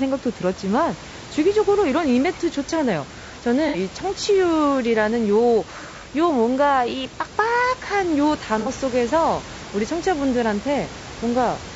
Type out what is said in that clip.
생각도 들었지만, 주기적으로 이런 이벤트 좋잖아요. 저는 이 청취율이라는 요, 요 뭔가 이 빡빡한 요 단어 속에서 우리 청취자분들한테 뭔가